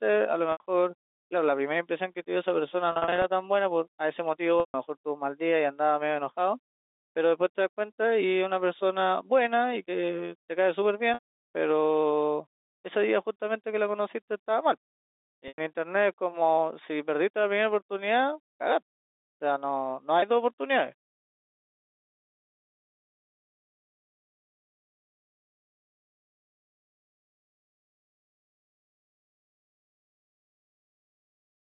a lo mejor, claro, la primera impresión que tuvo esa persona no era tan buena por a ese motivo, mejor tuvo un mal día y andaba medio enojado. pero después te das cuenta y es una persona buena y que te cae súper bien, pero ese día justamente que la conociste estaba mal. Y en internet es como si perdiste la primera oportunidad, cagaste. O sea, no, no hay dos oportunidades.